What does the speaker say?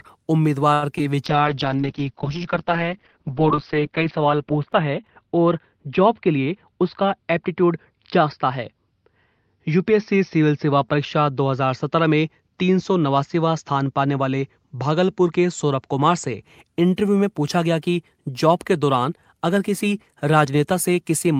उम्मीदवार के विचार जानने की कोशिश करता है बोर्ड उससे कई सवाल पूछता है और जॉब के लिए उसका एप्टीट्यूड जांचता है यूपीएससी सिविल सेवा परीक्षा 2017 में तीन सौ स्थान पाने वाले भागलपुर के सौरभ कुमार से इंटरव्यू में पूछा गया कि जॉब के दौरान अगर किसी राजनेता से किसी